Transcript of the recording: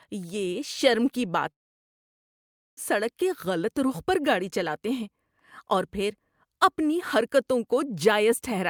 یہ شرم کی بات سڑک کے غلط رخ پر گاڑی چلاتے ہیں اور پھر اپنی حرکتوں کو جائز ٹھہراتے